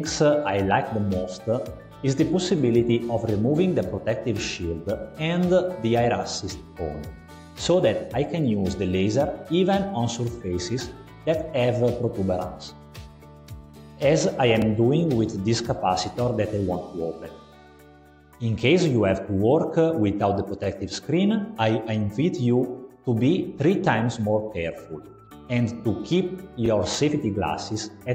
I like the most is the possibility of removing the protective shield and the air assist cone, so that I can use the laser even on surfaces that have protuberance, as I am doing with this capacitor that I want to open. In case you have to work without the protective screen, I invite you to be three times more careful and to keep your safety glasses